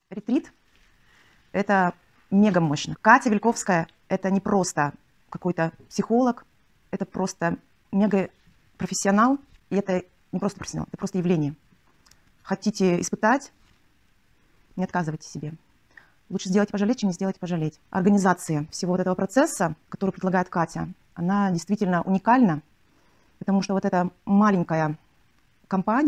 Ретрит – это мега мощно. Катя Вельковская – это не просто какой-то психолог, это просто мега профессионал, и это не просто профессионал, это просто явление. Хотите испытать, не отказывайте себе. Лучше сделать пожалеть, чем не сделать пожалеть. Организация всего вот этого процесса, который предлагает Катя, она действительно уникальна, потому что вот эта маленькая компания,